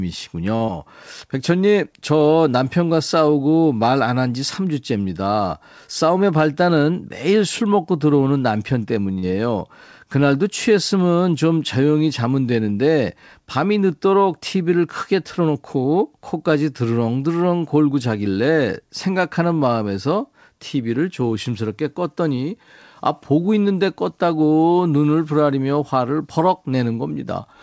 익명님이시군요. 백천님, 저 남편과 싸우고 말 안 한 지 3주째입니다. 싸움의 발단은 매일 술 먹고 들어오는 남편 때문이에요. 그날도 취했으면 좀 조용히 자면 되는데 밤이 늦도록 TV를 크게 틀어놓고 코까지 드르렁드르렁 골고 자길래 생각하는 마음에서 TV를 조심스럽게 껐더니 아 보고 있는데 껐다고 눈을 부라리며 화를 버럭 내는 겁니다.